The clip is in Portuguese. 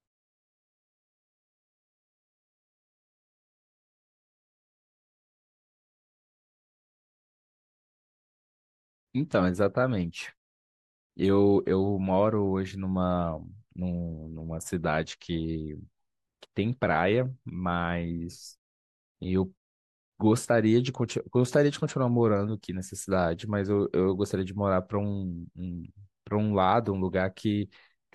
então, exatamente. Eu, eu moro hoje numa, num- numa cidade que, que tem praia, mas eu Gostaria de, conti- gostaria de continuar morando aqui nessa cidade, mas eu, eu gostaria de morar para um, um, para um lado, um lugar que, que